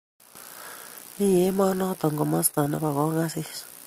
Mi emonoto komosta nepo kongasis